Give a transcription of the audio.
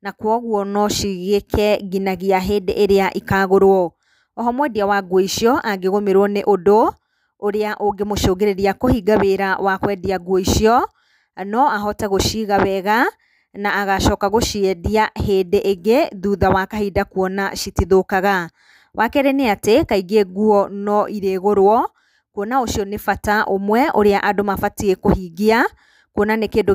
na koguo no cigĩke nginyagia hĩndĩ ĩrĩa ikagũrwo. O ho mwendia wa nguo icio angĩgũmĩrwo nĩ ũndũ ũrĩa ũngĩmũcũngĩrĩria kũhinge wĩra wa kwendia nguo icio no ahote gũciga wega na agacoka gũciendia hĩndĩ ĩngĩ thutha wa kahinda kuona citithũkaga. Wa keerĩ nĩ atĩ, kaingĩ nguo no irĩgũrwo kuona ũcio nĩ bata ũmwe ũrĩa andũ mabatie kuhingia, kuona nĩ kĩndũ